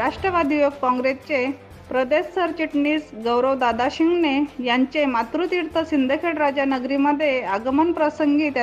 राष्ट्रवादी युवक काँग्रेसचे प्रदेश सरचिटणीस दादा शिंगणे यांचे मातृतीर्थ सिंदखेड राजा नगरीमध्ये आगमन प्रसंगी